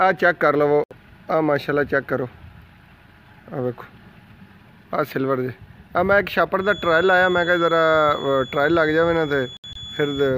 ਆ ਚੈੱਕ ਕਰ ਲਵੋ ਆ ਮਾਸ਼ਾਅੱਲਾ ਚੈੱਕ ਕਰੋ ਆ ਵੇਖੋ ਆ ਸਿਲਵਰ ਦੇ ਆ ਮੈਂ ਇੱਕ ਛਾਪੜ ਦਾ ਟ੍ਰਾਇਲ ਆਇਆ ਮੈਂ ਕਿਹਾ ਜ਼ਰਾ ਟ੍ਰਾਇਲ ਲੱਗ ਜਾਵੇ ਨਾ ਤੇ ਫਿਰ